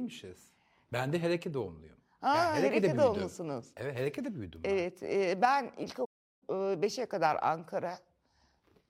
hemşeriymişiz. Ben de Hereke doğumluyum. Aa, yani Hereke'de, Hereke'de büyüdüm. olmuşsunuz. Evet, Hereke'de büyüdüm ben. Evet, e, ben ilkokul 5'e e kadar Ankara,